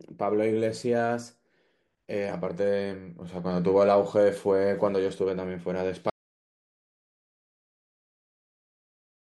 Pablo Iglesias, eh, aparte de, o sea, cuando tuvo el auge fue cuando yo estuve también fuera de España